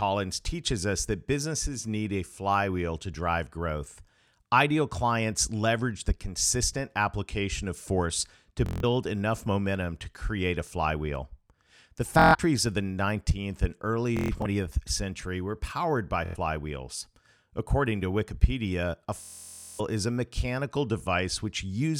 Collins teaches us that businesses need a flywheel to drive growth. Ideal clients leverage the consistent application of force to build enough momentum to create a flywheel. The factories of the 19th and early 20th century were powered by flywheels. According to Wikipedia, a is a mechanical device which uses